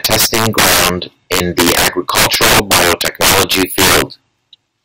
testing ground in the agricultural biotechnology field.